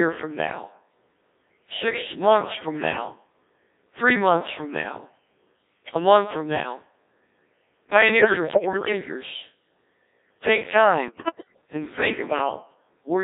year from now, six months from now, three months from now, a month from now. Pioneers are forward thinkers. Take time and think about where